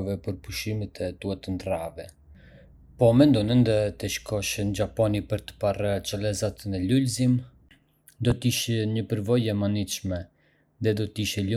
për pushimet e tua të ëndrrave. Po mendon ende të shkosh në Japoni për të parë çelësat në lulëzim? Do të ishte një përvojë e mahnitshme, dhe do të isha i